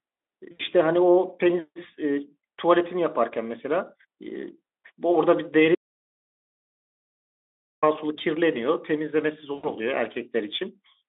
İşte hani o penis e, tuvaletini yaparken mesela e, bu- orada bir deri sağa sola kirleniyor. Temizlemesi zor oluyor erkekler için.